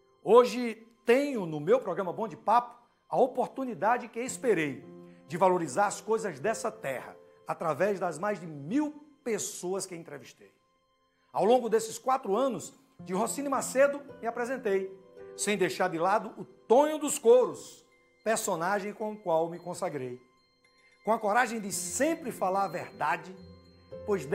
Hoje tenho no meu programa Bom de Papo a oportunidade que esperei de valorizar as coisas dessa terra através das mais de mil pessoas que entrevistei. Ao longo desses quatro anos, de Rocine Macedo me apresentei, sem deixar de lado o Tonho dos Coros, personagem com o qual me consagrei. Com a coragem de sempre falar a verdade, pois